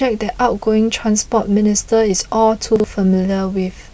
the outgoing Transport Minister is all too familiar with